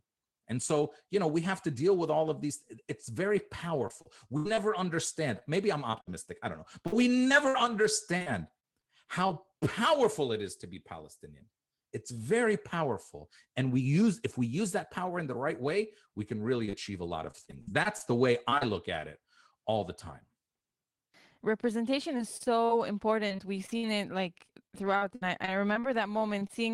And so, you know, we have to deal with all of these. It's very powerful. We never understand. Maybe I'm optimistic. I don't know. But we never understand how powerful it is to be Palestinian. It's very powerful. And we use, if we use that power in the right way, we can really achieve a lot of things. That's the way I look at it all the time representation is so important. We've seen it like throughout, and I, I remember that moment seeing